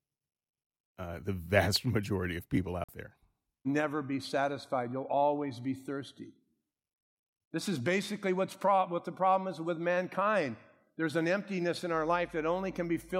uh, the vast majority of people out there. Never be satisfied. You'll always be thirsty. This is basically what's what the problem is with mankind. There's an emptiness in our life that only can be filled